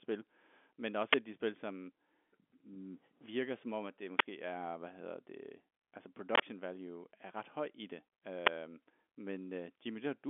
spil, men også de spil, som mm, virker som om, at det måske er, hvad hedder det, altså production value er ret høj i det. Uh, men uh, Jimmy, det har du